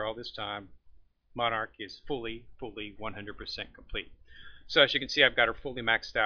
all this time, Monarch is fully, fully 100% complete. So as you can see, I've got her fully maxed